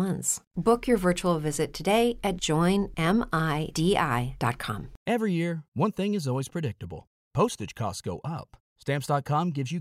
months. Book your virtual visit today at joinmidi.com. Every year, one thing is always predictable postage costs go up. Stamps.com gives you